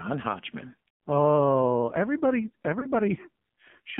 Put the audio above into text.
John Hodgman. Oh, everybody, everybody should